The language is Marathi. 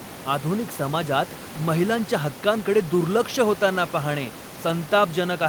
आधुनिक समाजात महिलांच्या हक्कांकडे दुर्लक्ष होताना पाहणे संतापजनक